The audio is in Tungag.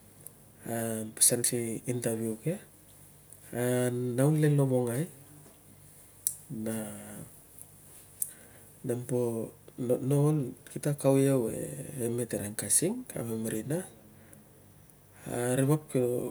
nau le lovongai, na nem po no, no ol, kete kau au e meterang kasing, kamem rina, a ri vap kio,